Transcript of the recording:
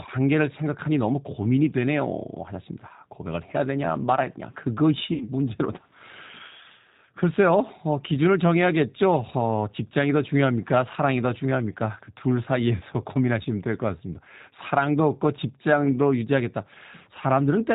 관계를 생각하니 너무 고민이 되네요. 하셨습니다. 고백을 해야 되냐 말아야 되냐 그것이 문제로다. 글쎄요, 어, 기준을 정해야겠죠. 어, 직장이 더 중요합니까? 사랑이 더 중요합니까? 그 둘 사이에서 고민하시면 될 것 같습니다. 사랑도 없고 직장도 유지하겠다. 사람들은